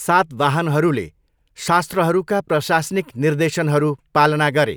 सातवाहनहरूले शास्त्रहरूका प्रशासनिक निर्देशनहरू पालना गरे।